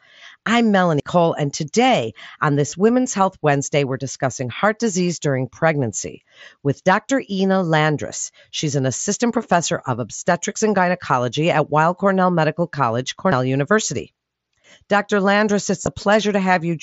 I'm Melanie Cole, and today on this Women's Health Wednesday, we're discussing heart disease during pregnancy with Dr. Inna Landres. She's an assistant professor of obstetrics and gynecology at Weill Cornell Medical College, Cornell University. Dr. Landres, it's a pleasure to have you